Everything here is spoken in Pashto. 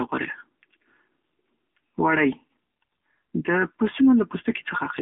غوره. وړی – د پسونو له پوستکي څخه